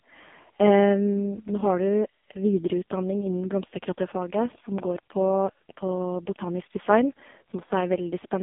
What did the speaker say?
Nå har du videreutdanning innen blomsterdekoratørfaget som går på på botanisk design, som også er veldig